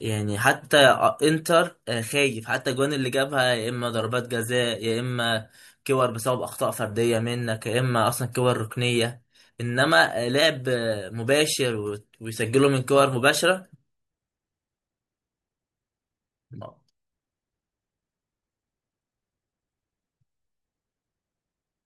يعني حتى انتر آه، خايف حتى الجوان اللي جابها يا اما ضربات جزاء يا اما كور بسبب اخطاء فرديه منك يا اما اصلا كور ركنيه انما آه، لعب آه، مباشر وت- ويسجلوا من كور مباشره